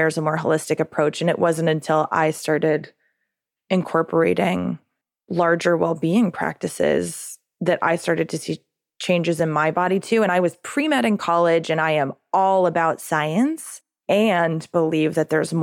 a more holistic approach. And it wasn't until I started incorporating larger well being practices that I started to see changes in my body too. And I was pre med in college and I am all about science and believe that there's